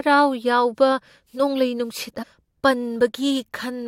ꯑꯔꯥꯎ ꯌꯥꯎꯕ ꯅꯣꯡꯂꯩ ꯅꯨꯡꯁꯤꯠ ꯄꯟꯕꯒꯤ ꯈꯟꯕꯗ